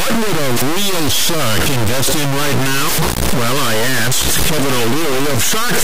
What would a real shark invest in right now? Well, I asked Kevin O'Leary of Shark